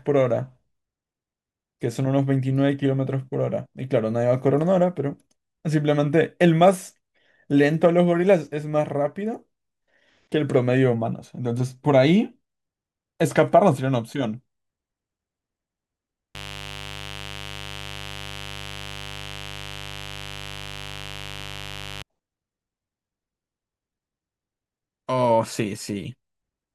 por hora, que son unos veintinueve kilómetros por hora. Y claro, nadie va a correr una hora, pero simplemente el más lento de los gorilas es más rápido que el promedio de humanos. Entonces, por ahí, escapar no sería una opción. Oh, sí, sí.